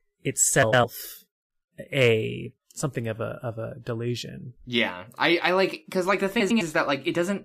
itself a something of a of a delusion. Yeah, I I like because like the thing is is that like it doesn't.